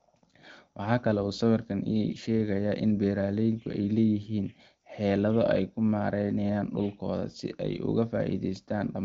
waxakale oo sawirkan ii sheegaya inay beeraleydu ay leyihiin xeelado ay ku mareynayan dhulkooda si ay oga faa'iideystan